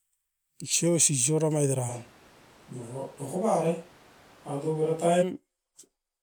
isio sisio remait eran. Duko okoparai, autop era taim